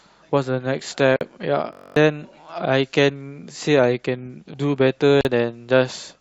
what's the next step ya then I can say I can do better than just